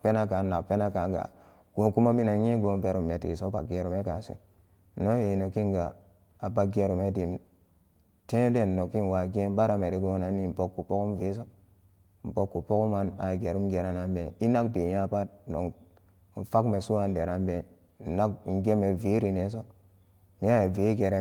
penaka innakpenakaga gokuma minan nye gon verummeteso baggerumakasin inno ehh nokinga abaggerumendim temden nokin wagen barameri gonanni inpokku pogum veso inpokku poguman agerum gerananben inagbe nyapat nug infakme su'anderanbe ingeme verineso ne avegeranbe